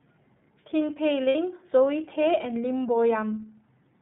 Tin Pei Ling Zoe Tay and Lim Bo Yam